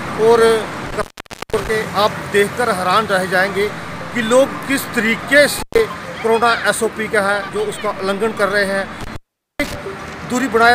और के आप देखकर हैरान रह जाएंगे कि लोग किस तरीके कोरोना एसओपी का है जो उसका उल्लंघन कर रहे हैं दूरी बनाए